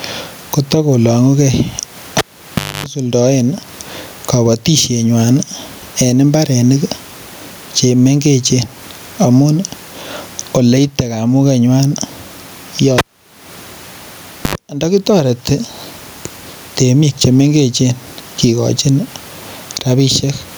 koto kolungugei isuldoen kabatisienywan en mbarenik Che mengechen amun Ole ite kamugenywa yoto ando kitoreti temik Che mengechen kigochin rabisiek